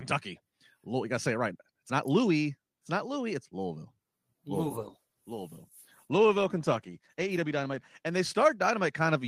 Kentucky you gotta say it right. It's not Louis. It's not Louis. It's Louisville. Louisville. Louisville. Louisville. Kentucky. AEW Dynamite, and they start Dynamite kind of